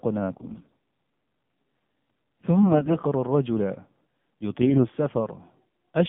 رزقناكم ثم ذكر الرجل يطيل السفر